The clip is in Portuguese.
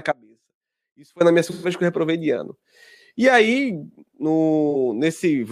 na minha segunda vez que eu reprovei de ano. E aí, no, nesse